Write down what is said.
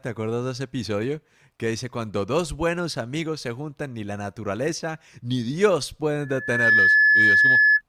¿te acuerdas de ese episodio? Que dice, cuando dos buenos amigos se juntan, ni la naturaleza ni Dios pueden detenerlos. Y Dios como,